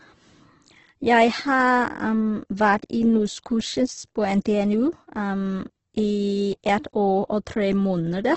Jeg har vært i norskkurset på NTNU i ett år og tre måneder.